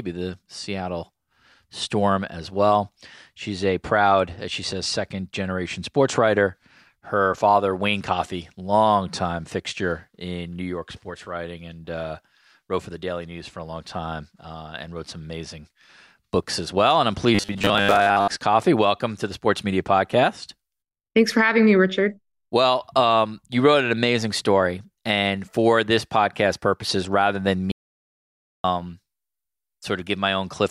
the Seattle Storm as well. She's a proud, as she says, second generation sports writer. Her father, Wayne Coffey, long time fixture in New York sports writing and uh, wrote for the Daily News for a long time uh, and wrote some amazing books as well. And I'm pleased to be joined by Alex Coffey. Welcome to the Sports Media Podcast. Thanks for having me, Richard. Well, um, you wrote an amazing story. And for this podcast purposes, rather than um, sort of give my own Cliff